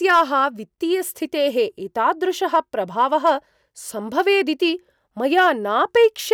वित्तीयस्थितेः एतादृशः प्रभावः सम्भवेदिति मया नापैक्ष्यत।